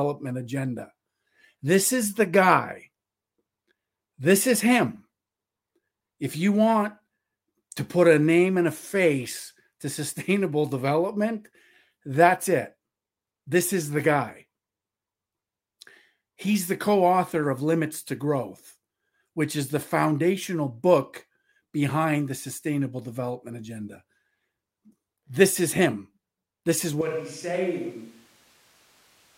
development agenda. This is the guy. This is him. If you want to put a name and a face to sustainable development, that's it. This is the guy. He's the co author of Limits to Growth, which is the foundational book behind the sustainable development agenda. This is him. This is what he's saying